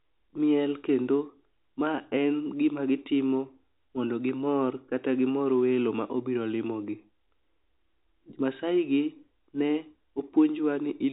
miel kendo ma en gima gitimo mondo gimor kata gimor welo ma obiro limo gi. Masai gi ne opuonjwa ni